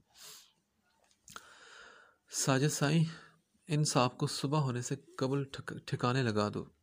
साजिद साई इन सांप को सुबह होने से कबल ठिकाने लगा दो